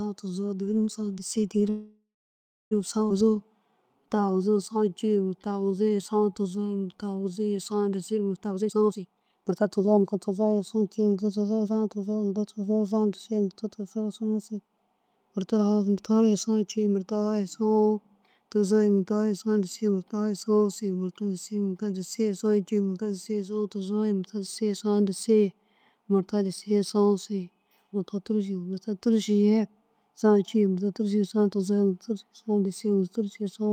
saã tuzoo dîgirem saã disii dîgirem saã aguzuu murta aguzuu saã cûu murta aguzuu saã tuzoo murta aguzuu saã disii murta aguzuu saã ussu murta tuzoo murta tuzoo saã cûu murta tuzoo saã tuzoo murta tuzoo saã disii murta tuzoo saã ussu murta foo murta foo ye saã cûu murta foo ye saã tuzoo murta foo ye saã disii murta foo saã ussu murta disii murta disii ye saã cûu murta disii ye saã tuzoo murta disii ye saã disii murta disii saã ussu murta tûrusuu murta tûrusuu ye saã cûu murta tûrusuu ye saã tuzoo murta tûrusuu ye saã disii murta tûrusuu saã